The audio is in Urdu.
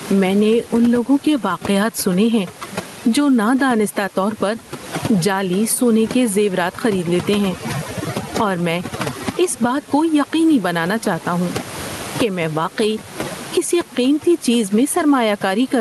میں نے ان لوگوں کے واقعات سنے ہیں جو نادانستہ طور پر جعلی سونے کے زیورات خرید لیتے ہیں، اور میں اس بات کو یقینی بنانا چاہتا ہوں کہ میں واقعی کسی قیمتی چیز میں سرمایہ کاری کر